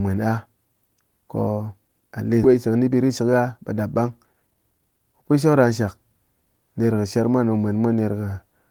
mwan ah ko at least ni bi nshɨkgha ɓe dap ɓang, pén shawara nshák ner sher mwa né mwen mwa ner kɨ